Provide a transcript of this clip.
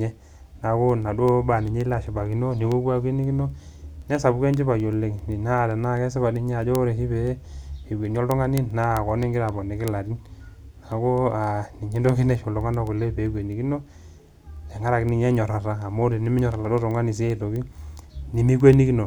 neaku naduo baa peeke ilo ashipakino nipuopuo apalikino, nesapuku enchipai oleng'. Naa tanakesipa ninye pee akwunie oltung'ani naa kilo aponiki ilarin. Neaku ninye entoki naisho iltung'ana oleng' pee ewuenikino tenkaraki ninye enyorata tenkaraki minyor oladuo tung'ani sii aitoki nimiwunikino